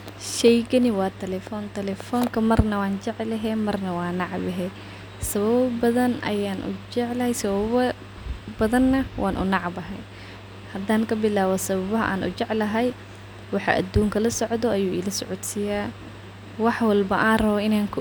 Sheygani wa telefon, telefonka marna wanjeclehe marna wanecbehe, sababa badhan ayaan ujeclhy, sababa badhan wan u nebcahay, hadan kabilawo sababaha ujeclhy waxaa adunka lasocdho ayuu ilasocodsiyo, waxyaba rawo inaa